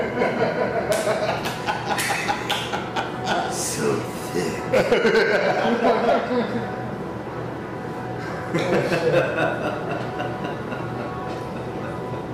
so thick.